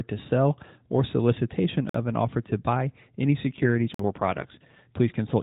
to sell or solicitation of an offer to buy any securities or products. Please consult